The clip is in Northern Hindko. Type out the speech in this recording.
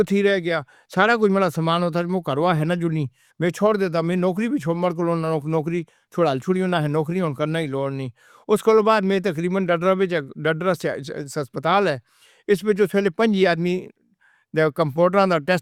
اتھے ای رہ گیا، سارا کج ماڑا سامان اوتھوں ای، ماڑے کھر آلے آخیا، نہ جولیں۔ میں چھوڑ دتتا، میں نوکری وی ماڑو کولوں اننا نوکری چھوڑال چھوڑنی، اننا آخیا ہن نوکری ہن کرنے نی لوڑ نی۔ اس دو بعد میںتقریباً ڈڈراں وچ ڈڈراں ہسپتال اے، اوس وچ اس ویلے پنجیس آدمی دے کمپاونڈراں دا ٹیسٹ